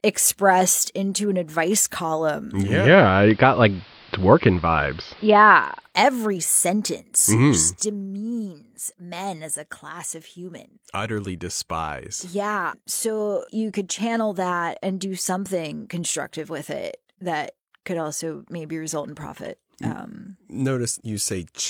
expressed into an advice column. Yeah, it got like Dworkin vibes. Yeah every sentence mm-hmm. just demeans men as a class of human. Utterly despised. Yeah. So you could channel that and do something constructive with it that could also maybe result in profit. Um, Notice you say